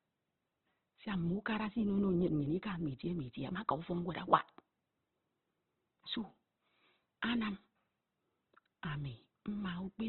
siak mme ukara esi noro nyin ika mme itie mme itie mme aka ufok nwed awak so anam ami mma ukpep